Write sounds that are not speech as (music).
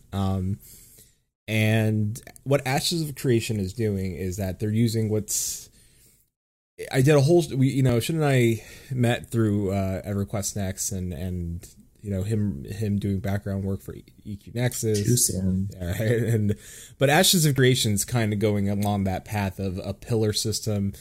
Um, and what Ashes of Creation is doing is that they're using what's I did a whole we you know should and I met through uh, EverQuest Next and and you know him him doing background work for EQ Next, and, (laughs) and but Ashes of Creation's kind of going along that path of a pillar system,